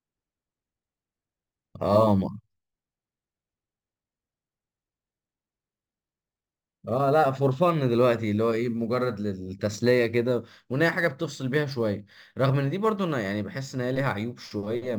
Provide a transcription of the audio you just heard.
اه اه لا فور فن دلوقتي اللي هو ايه مجرد للتسليه كده وان هي حاجه بتفصل بيها شويه رغم ان دي برضو انا يعني بحس ان هي ليها عيوب شويه